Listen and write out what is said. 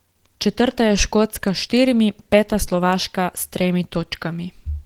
Četrta je Škotska s štirimi, peta Slovaška s tremi točkami.